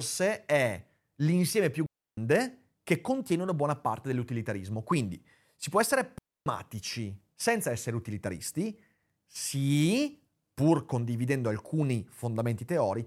forse è l'insieme più grande che contiene una buona parte dell'utilitarismo. Quindi si può essere pragmatici senza essere utilitaristi, sì, pur condividendo alcuni fondamenti teorici,